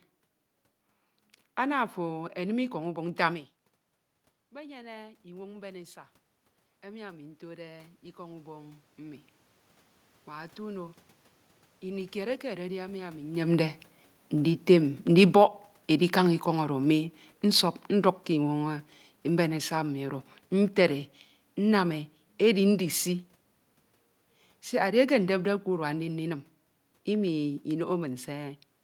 ana ofo enim ikọn̄ ubon̄ nte ami mmenyene inwon̄ mben esa emi ami ntode ikọn̄ ubon̄ mmi mbak otudo ini kied ekededi eke ami nyemde nditem ndibọk ikọn̄ edikan ikọn̄ mmi nsukhọrede nduk ke inwon̄ mben esa mmi oro nted e nnam e edi ndisi siak edieke ndepde k'urua ndi ndinim iminoho min se